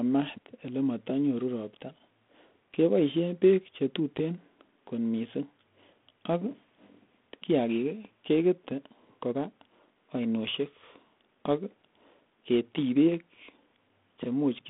Yamat Ole mato nyoru Ropta keboisien bek Che tuten kot mising ak kiagik kegete koba ainosiek ak ketii bek Che Imuch